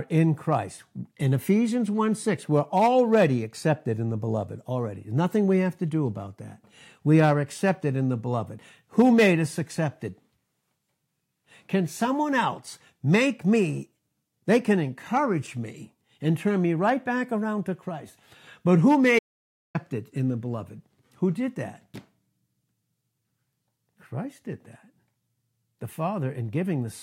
in Christ. In Ephesians 1 6, we're already accepted in the beloved, already. nothing we have to do about that. We are accepted in the beloved. Who made us accepted? Can someone else make me, they can encourage me and turn me right back around to Christ. But who made accepted in the beloved? Who did that? Christ did that. The Father in giving the